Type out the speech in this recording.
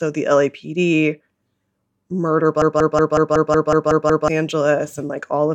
the lapd murder black angeles and like all